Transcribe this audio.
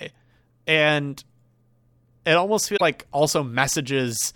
And it almost like also messages